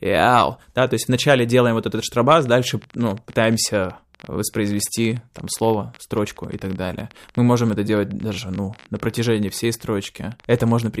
э, ау. Да, то есть вначале делаем вот этот штрабас, дальше, ну, пытаемся воспроизвести там слово, строчку и так далее. Мы можем это делать даже, ну, на протяжении всей строчки. Это можно